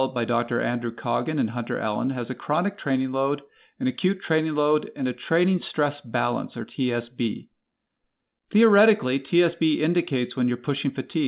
by Dr. Andrew Coggan and Hunter Allen has a chronic training load, an acute training load, and a training stress balance, or TSB. Theoretically, TSB indicates when you're pushing fatigue.